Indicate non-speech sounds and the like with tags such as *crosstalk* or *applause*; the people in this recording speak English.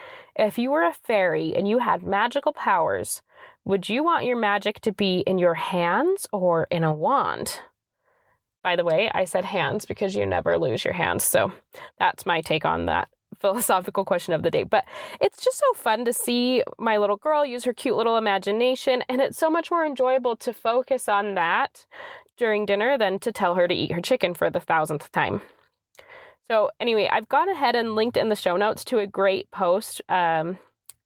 if you were a fairy and you had magical powers, would you want your magic to be in your hands or in a wand? By the way, I said hands because you never lose your hands. So that's my take on that *laughs* philosophical question of the day. But it's just so fun to see my little girl use her cute little imagination. And it's so much more enjoyable to focus on that during dinner than to tell her to eat her chicken for the thousandth time. So, anyway, I've gone ahead and linked in the show notes to a great post um,